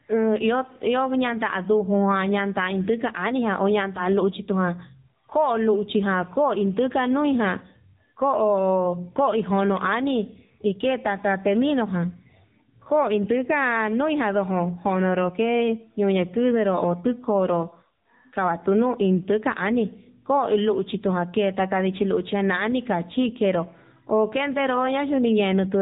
iho iho uundanta ndujugan yandai kuka anija oña'a taluchitujan ko'o luchijan ko'o induka nui ko'o ko'o ijono anii ike taka teninojan koi induka nujan toko koniro ke'e ño'i ñakunero otuu konro kavatunuu intuka anii koo inluchi to'o ake taka ndichi luchi nanika chíkenro okentero ñayuu niñenu